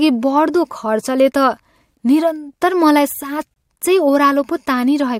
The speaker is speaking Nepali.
बढ्दो खर्चले त निरन्तर मलाई साँच्चै ओह्रालो पो तानिरहेको